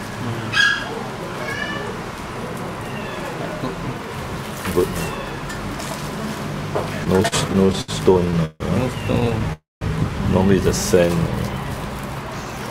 Mm. Good. No, no stone. Uh. No stone. Normally it's a sand. Ah.